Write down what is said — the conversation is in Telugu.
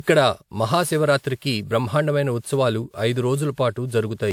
ఇక్కడ మహాశివరాత్రికి బ్రహ్మాండమైన ఉత్సవాలు ఐదు రోజుల పాటు జరుగుతాయి.